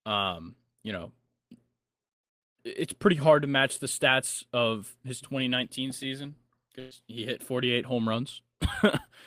Um, you know, it's pretty hard to match the stats of his 2019 season because he hit 48 home runs.